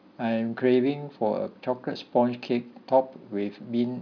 I am craving for a Chocolate Sponge Cake Topped with Mint